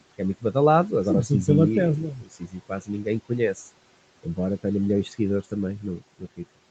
porque é muito badalado, agora Sim, o CISI, o CISI quase ninguém conhece, embora tenha milhões de seguidores também no, no Twitter